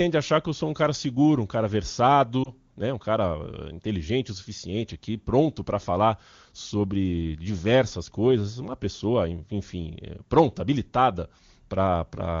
tende a achar que eu sou um cara seguro, um cara versado, né? Um cara eh, inteligente o suficiente aqui, pronto para falar sobre diversas coisas, uma pessoa, enfim, eh, pronta, habilitada para